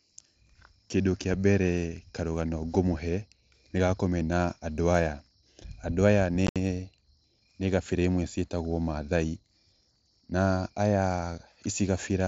Kĩndũ kĩa mbere karũgano ngũmũhe nĩ gakũmena andũ aya. Andũ aya nĩ gabira imwe ciĩtagwo mathai, na aya ici gabira